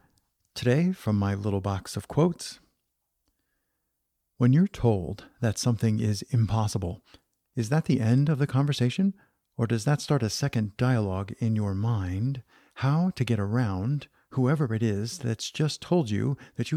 Today, from my little box of quotes. When you're told that something is impossible, is that the end of the conversation? Or does that start a second dialogue in your mind? How to get around whoever it is that's just told you that you